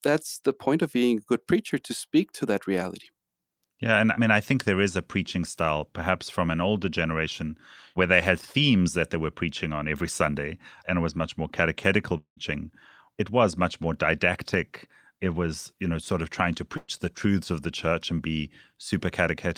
that's the point of being a good preacher to speak to that reality. Yeah, and I mean, I think there is a preaching style, perhaps from an older generation, where they had themes that they were preaching on every Sunday, and it was much more catechetical preaching. It was much more didactic. It was, you know, sort of trying to preach the truths of the church and be super catechetical.